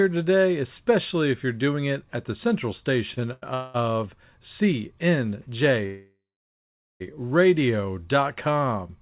today, especially if you're doing it at the central station of CNJRadio.com.